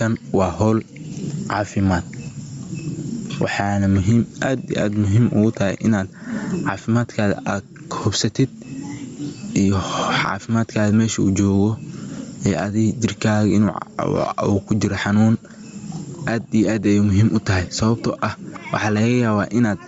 waa hool cafimaad waxanaa muhiim aad iyo aad muhiim ugu tahay inaad cafimaadkada aad hubsatiit iyo cafimaad kaada meshuu jogoo ee adii jirkaaga inuu uu kuu jiiro xanuun aad iyo aad ayey muhiim uu tahay sawabtoo aah waxa lagaa yawaa inaad